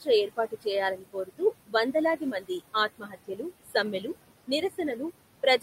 ఏర్పాటు చేయాలని కోరుతూ వందలాది మంది ఆత్మహత్యలు, సమ్మెలు, నిరసనలు,